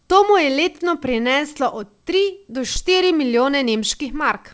To mu je letno prineslo od tri do štiri milijone nemških mark.